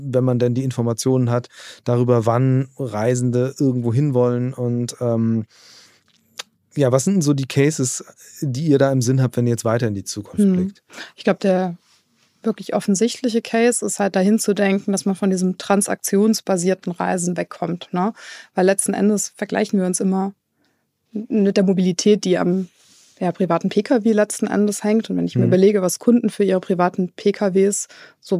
wenn man denn die Informationen hat darüber, wann Reisende irgendwo hinwollen und ähm, ja, was sind denn so die Cases, die ihr da im Sinn habt, wenn ihr jetzt weiter in die Zukunft hm. blickt? Ich glaube, der wirklich offensichtliche Case ist halt dahin zu denken, dass man von diesem transaktionsbasierten Reisen wegkommt. Ne? Weil letzten Endes vergleichen wir uns immer mit der Mobilität, die am ja, privaten Pkw letzten Endes hängt. Und wenn ich mir mhm. überlege, was Kunden für ihre privaten Pkws so